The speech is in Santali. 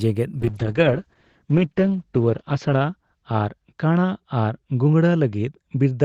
ᱡᱮᱜᱮᱛ ᱵᱤᱨᱫᱟᱹᱜᱟᱲ, ᱢᱤᱫᱴᱟᱝ ᱛᱩᱣᱟᱹᱨ ᱟᱥᱲᱟ ᱟᱨ ᱠᱟᱬᱟ ᱟᱨ ᱜᱩᱜᱲᱟᱹ ᱞᱟᱹᱜᱤᱫ ᱵᱤᱨᱫᱟᱹᱜᱟᱲ